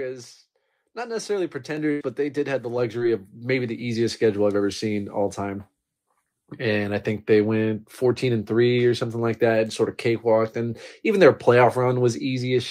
as not necessarily pretenders, but they did have the luxury of maybe the easiest schedule I've ever seen all time. And I think they went 14 and 3 or something like that, sort of cakewalked. And even their playoff run was easy as